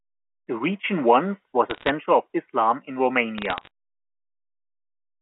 The region once was a centre of Islam in Romania.